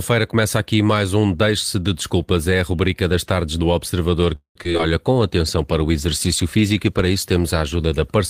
quarta-feira, começa aqui mais um Deixe-se de Desculpas. É a rubrica das tardes do Observador que olha com atenção para o exercício físico e para isso temos a ajuda da personal